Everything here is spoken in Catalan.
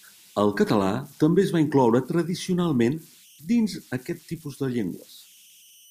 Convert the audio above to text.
El català també es va incloure tradicionalment dins aquest tipus de llengües.